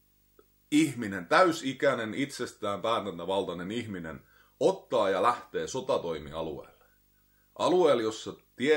ihminen, täysikäinen, itsestään päätäntävaltainen ihminen ottaa ja lähtee sotatoimialueelle, alueelle, jossa